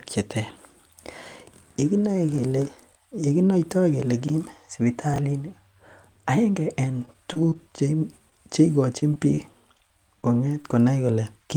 cheter. Yekinoe kele yekinoitoo kele kiim sipitalit ni aenge en tuguk cheikochin biik ko ng'et konai kole